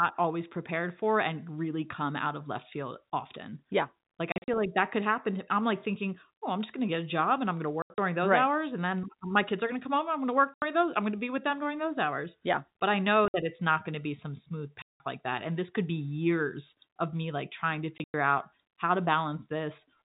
always prepared for and really come out of left field often. Yeah. Like I feel like that could happen. To, I'm like thinking, oh, I'm just going to get a job and I'm going to work during those right. hours, and then my kids are going to come home. I'm going to work during those. I'm going to be with them during those hours. Yeah. But I know that it's not going to be some smooth path like that, and this could be years of me like trying to figure out how to balance this.